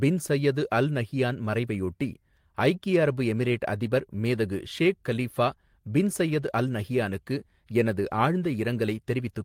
பின் Zayed Al Nahyan மறைவையொட்டி, ஐக்கிய அரபு எமிரேட் அதிபர் மேதகு Sheikh Khalifa bin Zayed Al நஹியானுக்கு எனது ஆழ்ந்த இரங்கலை தெரிவித்துக்